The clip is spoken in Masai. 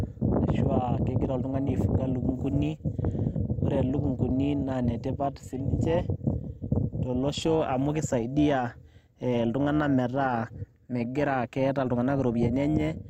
ashu aa kegira oltungani aifuga ilukunkuni. ore enkifuganata enye naa ene tipat sii ninche tolosho amu kisaidia iltunganak metaa. megira, keeta iltunganak iropiyiani enye.